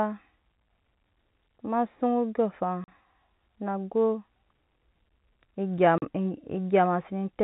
ba ma sun andyɔɔŋafan na go egya egya ma sene